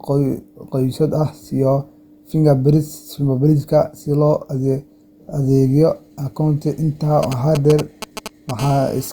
laba-geesood ah, iyo fingerprintka si loo ilaaliyo akoonkaaga. Intaa waxaa dheer, waxaad